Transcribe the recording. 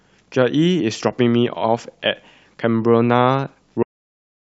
Joelle is dropping me off at Cranborne Road